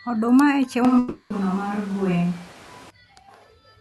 Oduma ema chiemo mochuno mar gwen